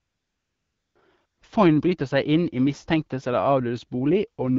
Foyn bryter seg inn i mistenktes eller avdødes bolig og